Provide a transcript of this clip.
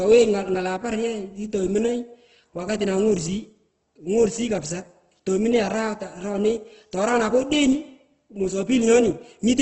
towenyi ngat ngala ngala par ye kitoimunoi wakatinay ngorshiyi ngiorshiyi kapsa toimunenyi arak arawane to arakra po odeny mwezi wa pili nyoni mitenyi